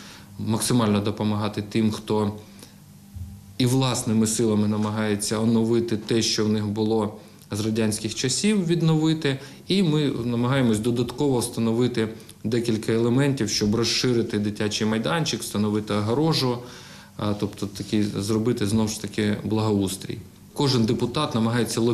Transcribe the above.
максимально допомагати тим, хто і власними силами намагається оновити те, що в них було з радянських часів, відновити. І ми намагаємось додатково встановити декілька елементів, щоб розширити дитячий майданчик, встановити огорожу, е, тобто такий зробити знову ж таки благоустрій. Кожен депутат намагається